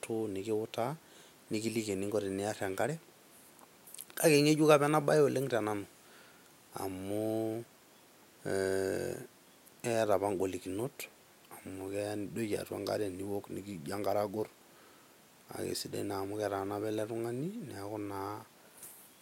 nikiutaa , nikiliki eninko teniar enkare .Kake ingejuk apa ena ingejuk apa ena bae tenanu amu keeta apa ngolikinot amu keya nidoiki atua enkare niok , nikijo enkare agor , naa kisidai naa amu ketaana apa ele tungani amu